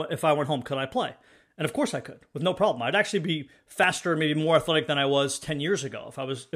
if I went home, could I play? And of course I could, with no problem. I'd actually be faster, maybe more athletic than I was 10 years ago if I was